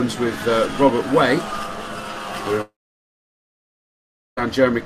with uh, Robert Way. Who down Jeremy